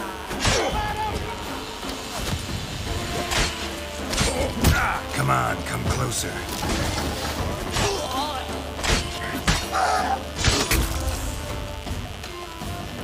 sir.